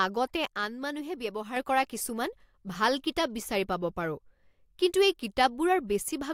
আগতে আন মানুহে ব্যৱহাৰ কৰা কিছুমান ভাল কিতাপ বিচাৰি পাব পাৰোঁ কিন্তু এই কিতাপবোৰৰ বেছিভাগৰে